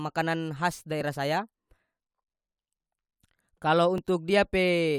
makanan has daerah saya kalo untuk dia pe